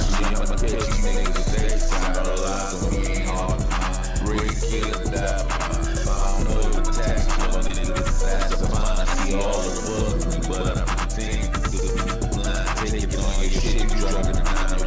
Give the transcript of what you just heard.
catch you niggas stateside. All lies on me ain't hard to find. Ready to kill and die for mine. I don't know if my tax a fuck nigga. That's a fine. I see all the fuckery, but I pretend to be blind. Taking all your shit, you dropping a dime. Your